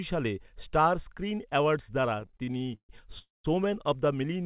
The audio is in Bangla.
সালে স্টার স্ক্রিন অ্যাওয়ার্ডস দ্বারা তিনি 'শোম্যান অফ দ্য মিলেনিয়াম'